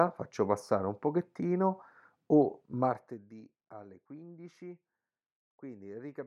faccio passare un pochettino o martedì alle 15 quindi,